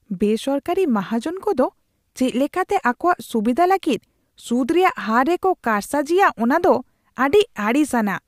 ᱵᱮᱼᱥᱚᱨᱠᱟᱨᱤ ᱢᱟᱦᱟᱡᱚᱱ ᱠᱚᱫᱚ ᱪᱮᱫ ᱞᱮᱠᱟᱛᱮ ᱟᱠᱚᱣᱟᱜ ᱥᱩᱵᱤᱫᱷᱟ ᱞᱟᱹᱜᱤᱫ ᱥᱩᱫ ᱨᱮᱭᱟᱜ ᱦᱟᱨ ᱨᱮᱠᱚ ᱠᱟᱨᱥᱟᱹᱡᱤᱭᱟ ᱚᱱᱟ ᱫᱚ ᱟᱹᱰᱤ ᱟᱹᱲᱤᱥ ᱟᱱᱟᱜ ᱾